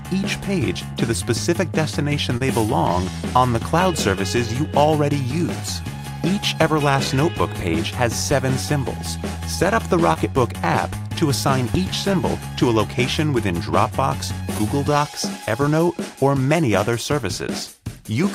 each page to the specific destination they belong on the cloud services you already use. Each Everlast Notebook page has seven symbols. Set up the Rocketbook app to assign each symbol to a location within Dropbox, Google Docs, Evernote, or many other services. You